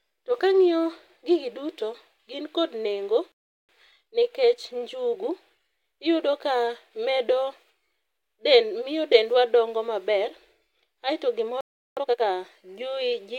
To kang'iyo gigi duto, gin kod nengo nikech njugu iyudo ka miyo dendwa dongo maber, aeto gimoro kaka juice